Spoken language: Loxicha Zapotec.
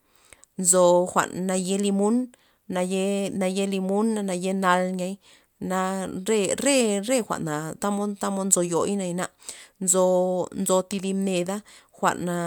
nzo jwa'n naye' limon naye'-naye' limon naye nal nya na re- re re jwa'na tamod- tamod nzo yoy nayana nzo thib neda jwa'n